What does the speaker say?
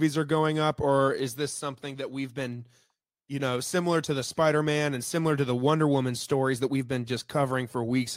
are going up, or is this something that we've been, you know, similar to the Spider Man and similar to the Wonder Woman stories that we've been just covering for weeks